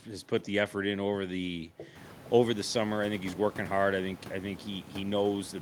has, put the effort in over the over the summer. I think he's working hard. I think I think he he knows that